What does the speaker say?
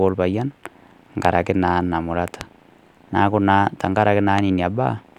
olpayian, enkaraki naa namurata. Neaku tenkaraki naa nena baa